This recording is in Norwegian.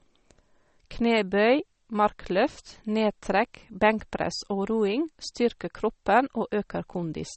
Knebøy, markløft, nedtrekk, benkpress og roing styrker kroppen og øker kondisen.